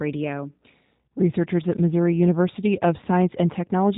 Radio. Researchers at Missouri University of Science and Technology